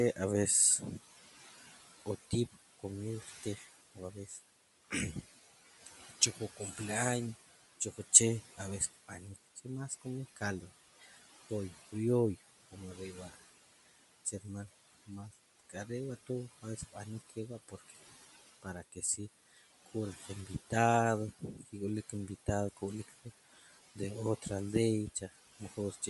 a veces k'o tipo comida qtiij o a veces chue ju cumpleaños, chu ju che aveces kb'anik che más comida, caldo de pollo criollo, como are' wa' chermal más are' wa' todo, a veces kb'anik are' wa' porque para que asi ku'l ke'q invitados ik'olik qe'q ivitados ku'lik de otra aldea cha' mejor chi'